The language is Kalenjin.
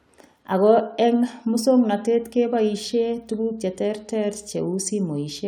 ako eng' muswong'notet keboishe tukuk cheterter cheu simoishek